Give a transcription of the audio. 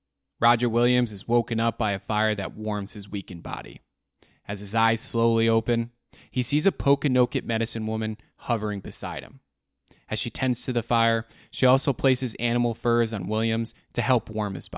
Roger Williams is woken up by a fire that warms his weakened body. As his eyes slowly open, he sees a Pokanoket medicine woman hovering beside him. As she tends to the fire, she also places animal furs on Williams to help warm his